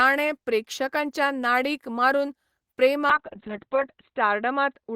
ताणें प्रेक्षकांच्या नाडीक मारून प्रेमाक झटपट स्टारडमांत